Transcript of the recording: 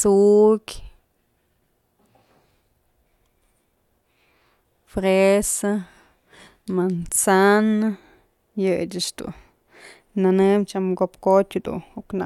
t'sukye, fresa, manzana, yëch dun nënëm tyam ko'op kotyë dun uk në